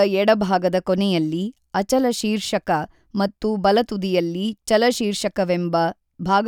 ಎಡಭಾಗದ ಕೊನೆಯಲ್ಲಿ ಅಚಲ ಶೀರ್ಷಕ ಮತ್ತು ಬಲತುದಿಯಲ್ಲಿ ಚಲಶೀರ್ಷಕವೆಂಬ